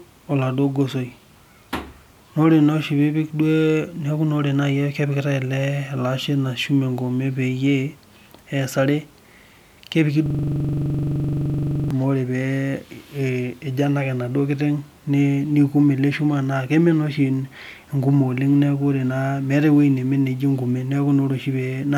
nae kepikitae olchuma engume amu ore peejo anak neikum tengume nemee naa neaku